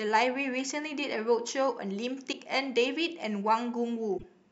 library recently did a roadshow on Lim Tik En David and Wang Gungwu